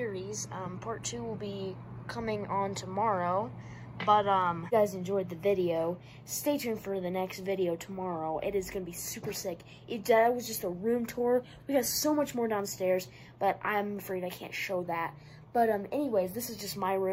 series. Um, part two will be coming on tomorrow. But um, if you guys enjoyed the video, stay tuned for the next video tomorrow. It is going to be super sick. It, that was just a room tour. We got so much more downstairs, but I'm afraid I can't show that. But um, anyways, this is just my room